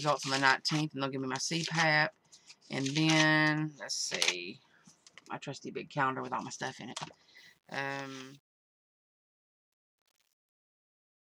results on the 19th, and they'll give me my CPAP. And then, let's see, my trusty big calendar with all my stuff in it. Um, let's see.